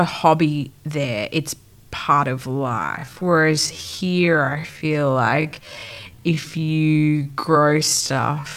a hobby there, it's part of life. Whereas here, I feel like if you grow stuff,